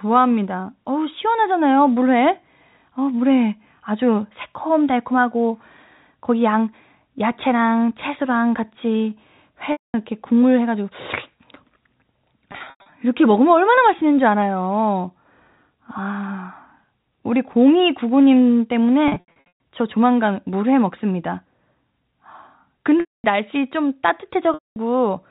좋아합니다. 어우 시원하잖아요 물회. 어 물회 아주 새콤달콤하고 거기 양 야채랑 채소랑 같이 이렇게 국물 해가지고 이렇게 먹으면 얼마나 맛있는지 알아요. 아, 우리 0299님 때문에 저 조만간 물회 먹습니다. 근데 날씨 좀 따뜻해져가지고